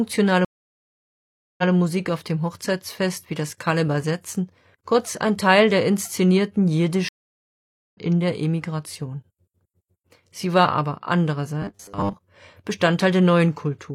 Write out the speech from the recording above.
funktionale Musik auf dem Hochzeitsfest wie das Kaleber kurz ein Teil der inszenierten jiddischen in der Emigration. Sie war aber andererseits auch Bestandteil der neuen Kultur,